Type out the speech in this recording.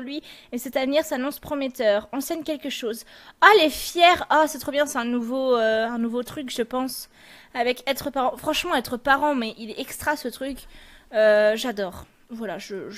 lui et cet avenir s'annonce prometteur. Enseigne quelque chose. Ah, oh, les fiers Ah, c'est trop bien, c'est un, nouveau, euh, un nouveau truc, je pense. Avec être parent. Franchement, être parent, mais il est extra ce truc. Euh, j'adore. Voilà,